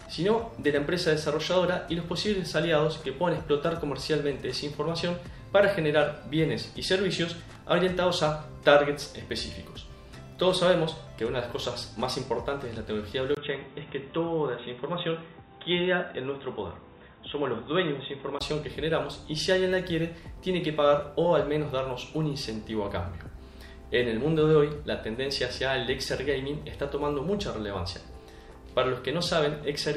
sino de la empresa desarrolladora y los posibles aliados que puedan explotar comercialmente esa información para generar bienes y servicios orientados a targets específicos. Todos sabemos que una de las cosas más importantes de la tecnología blockchain es que toda esa información queda en nuestro poder. Somos los dueños de esa información que generamos y si alguien la quiere, tiene que pagar o al menos darnos un incentivo a cambio. En el mundo de hoy, la tendencia hacia el exergaming está tomando mucha relevancia. Para los que no saben, exergaming